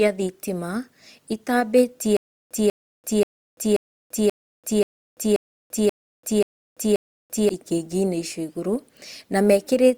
cia thitima itambĩtie ikĩngĩ-inĩ icio igũrũ, na mekĩrĩte